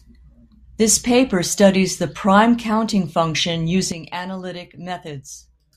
This paper studies the prime-counting function using analytic methods.